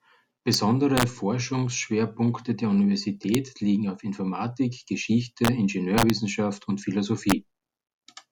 Besondere Forschungsschwerpunkte der Universität liegen auf Informatik, Geschichte, Ingenieurwissenschaft und Philosophie.